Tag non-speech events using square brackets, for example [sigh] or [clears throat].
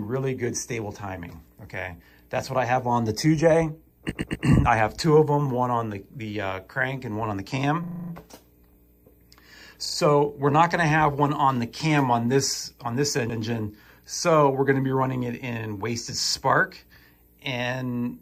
really good stable timing. Okay, that's what I have on the 2J. [clears throat] I have two of them, one on the, the uh, crank and one on the cam. So we're not going to have one on the cam on this on this engine. So we're going to be running it in wasted spark and